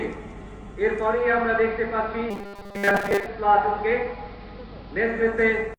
এরপরই আমরা দেখতে পাচ্ছি টিআরপি প্লাজকে নেতৃত্বে